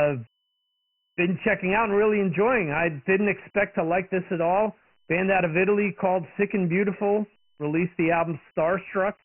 been checking out and really enjoying. I didn't expect to like this at all. Band out of Italy called Sick and Beautiful released the album Starstruck.